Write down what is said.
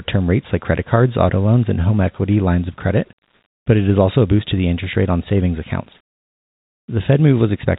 term rates like credit cards, auto loans, and home equity lines of credit, but it is also a boost to the interest rate on savings accounts. The Fed move was expected